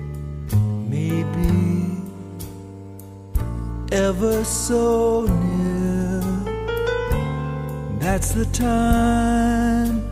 may be ever so near. That's the time